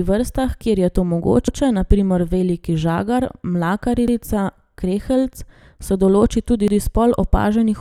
vrstah, kjer je to mogoče, na primer veliki žagar, mlakarica, kreheljc, se določi tudi spol opaženih